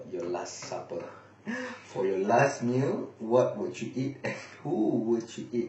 your last supper for your last meal what would you eat and who would you eat